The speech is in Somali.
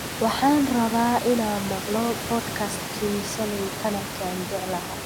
Waxaan rabaa inaan maqlo podcast-kii shalay kanaalka aan jeclahay